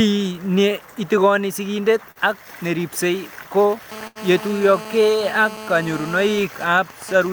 Kiy ne itikoni sigindet ak neripsei ko yetuyokei ak kanyorunoik ab serutiet